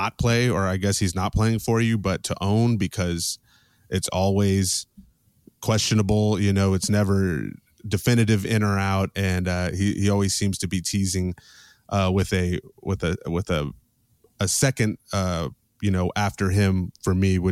play, or I guess he's not playing for you, but to own because it's always questionable. You know, it's never definitive in or out, and uh, he he always seems to be teasing uh, with a with a with a a second. Uh, you know, after him for me would